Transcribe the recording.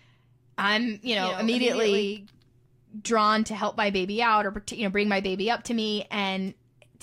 I'm, you know, immediately drawn to help my baby out or you know bring my baby up to me and